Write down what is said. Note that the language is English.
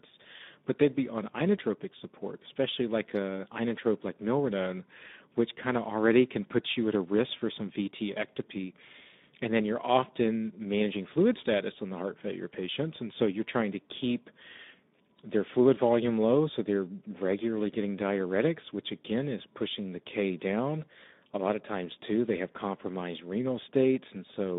but they'd be on inotropic support, especially like a inotrope like milrinone, which kind of already can put you at a risk for some VT ectopy. And then you're often managing fluid status on the heart failure patients. And so you're trying to keep their fluid volume low. So they're regularly getting diuretics, which again is pushing the K down. A lot of times, too, they have compromised renal states. And so